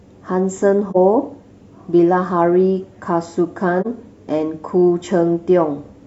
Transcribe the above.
Hanson Ho Bilahari Kausikan and Khoo Cheng Tiong